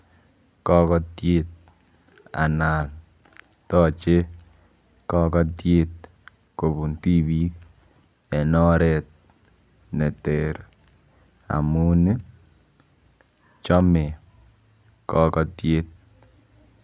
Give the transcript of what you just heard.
kokotiet anan tochei kokotiet kobuntipik en oret neter amun chomei kokotiet